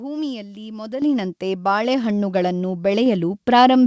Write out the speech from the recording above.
ಭೂಮಿಯಲ್ಲಿ ಮೊದಲಿನಂತೆ ಬಾಳೆಹಣ್ಣುಗಳನ್ನು ಬೆಳೆಯಲು ಪ್ರಾರಂಭಿಸಿದ.